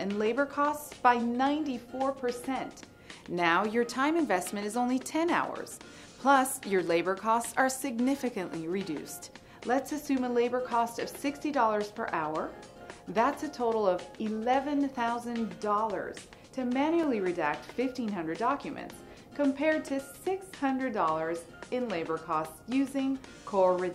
and labor costs by 94%. Now your time investment is only 10 hours. Plus, your labor costs are significantly reduced. Let's assume a labor cost of $60 per hour that's a total of $11,000 to manually redact 1,500 documents, compared to $600 in labor costs using Core